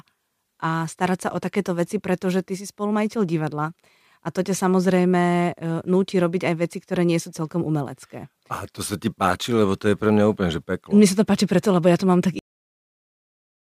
a starať sa o takéto veci, pretože ty si spolumajiteľ divadla. A to ťa samozrejme e, núti robiť aj veci, ktoré nie sú celkom umelecké. A to sa ti páči, lebo to je pre mňa úplne, že peklo. Mne sa to páči preto, lebo ja to mám tak takisto.